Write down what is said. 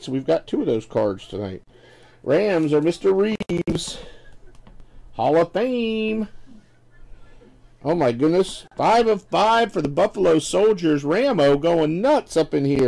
We've got two of those cards tonight. Rams are Mr. Reeves. Hall of Fame. Oh my goodness. Five of five for the Buffalo Soldiers. Ramo going nuts up in here.